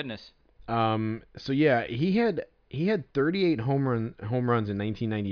goodness. Um so yeah, he had he had 38 home run home runs in 1999